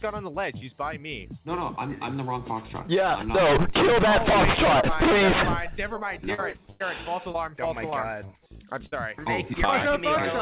got on the ledge. He's by me. No, no, I'm, I'm the wrong Foxtrot. Yeah, no, kill that Foxtrot, please. Never mind, never mind. Darren, no. Darren, false alarm, oh false oh my alarm. God. I'm sorry. Oh, I found Foxtrot.